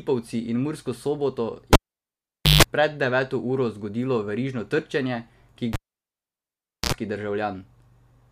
Lipovci in Mursko Soboto pred deveto uro zgodilo verižno trčenje, ki romunski državljan.